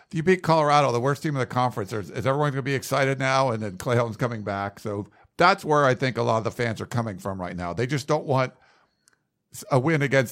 you beat Colorado, the worst team in the conference, is everyone going to be excited now? And then Clay Helton's coming back, so that's where I think a lot of the fans are coming from right now. They just don't want a win against